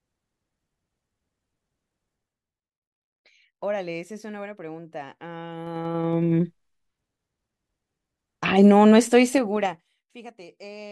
Órale, esa es una buena pregunta. Am, ay, no, no estoy segura. Fíjate, eh,